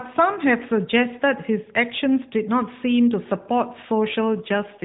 some have suggested his actions did not seem to support social justice